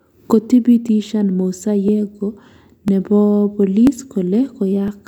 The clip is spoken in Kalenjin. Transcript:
Kotibitishan Musa yego neo nebo bolis kole koyaak